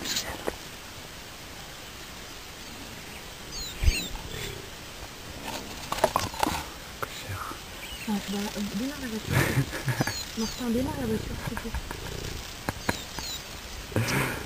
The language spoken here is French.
artificiel. Ah, démarre la voiture. un démarre la voiture, s'il te plaît.